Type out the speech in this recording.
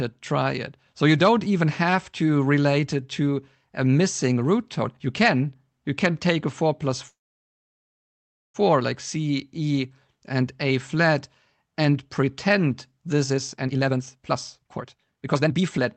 triad. So you don't even have to relate it to a missing root tone. You can you can take a 4 plus 4 like C, E, and A flat and pretend this is an 11th plus chord. Because then B flat